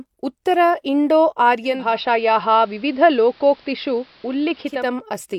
उत्तर Indo Aryan भाषायाः विविधलोकोक्तिषु उल्लिखितम् अस्ति।